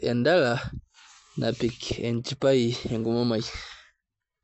endala napik enchipai enkomom ai